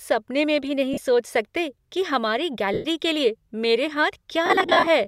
सपने में भी नहीं सोच सकते कि हमारी गैलरी के लिए मेरे हाथ क्या लगा है!